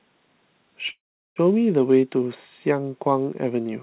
show me the way to Siang Kuang Avenue